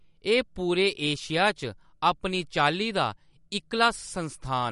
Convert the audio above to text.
एह्‌‌ पूरे एशिया च अपनी चाल्ली दा इक्कला संस्थान